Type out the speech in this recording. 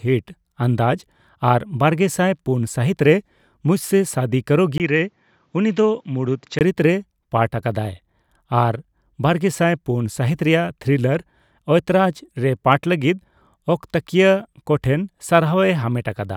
hit 'Andaz' ᱟᱨ ᱵᱟᱨᱜᱮᱥᱟᱭ ᱯᱩᱱ ᱥᱟᱹᱦᱤᱛ ᱨᱮ 'ᱢᱩᱡᱷ ᱥᱮ ᱥᱟᱫᱤ ᱠᱟᱨᱳᱜᱤ' ᱨᱮ ᱩᱱᱤ ᱫᱚ ᱢᱩᱲᱩᱫ ᱪᱩᱨᱤᱛ ᱨᱮ ᱯᱟᱴᱷ ᱟᱠᱟᱫᱟᱭ ᱟᱨ ᱵᱟᱨᱜᱮᱥᱟᱭ ᱯᱩᱱ ᱥᱟᱹᱦᱤᱛ ᱨᱮᱭᱟᱜ ᱛᱷᱨᱤᱞᱟᱨ ' ᱳᱭᱛᱚᱨᱟᱡᱽ ' ᱨᱮ ᱯᱟᱴᱷ ᱞᱟᱹᱜᱤᱫ ᱚᱠᱛᱟᱠᱤᱭᱟᱹ ᱠᱚᱴᱷᱮᱱ ᱥᱟᱨᱦᱟᱣ ᱮ ᱦᱟᱢᱮᱴ ᱟᱠᱟᱫᱟ